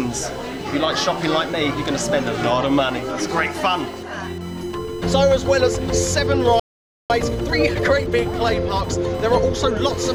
If you like shopping like me, you're going to spend a lot of money. It's great fun. So as well as seven rides, three great big play parks, there are also lots of